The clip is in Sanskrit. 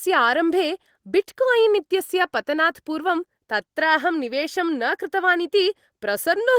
आरम्भे बिट्कायिन् इत्यस्य पतनात् पूर्वं तत्र अहं निवेशं न कृतवान् इति प्रसन्नोऽस्मि।